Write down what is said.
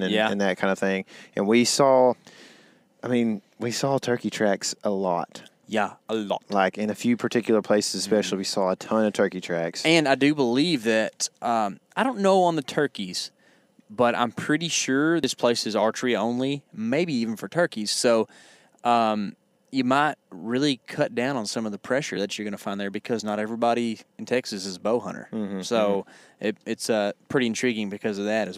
and, yeah. and that kind of thing. And we saw, I mean, we saw turkey tracks a lot. Yeah, a lot. Like in a few particular places, especially, mm-hmm. we saw a ton of turkey tracks. And I do believe that um, I don't know on the turkeys, but I'm pretty sure this place is archery only, maybe even for turkeys. So. Um, you might really cut down on some of the pressure that you're going to find there because not everybody in Texas is bow hunter. Mm-hmm, mm-hmm. so mm-hmm. It, it's uh, pretty intriguing because of that as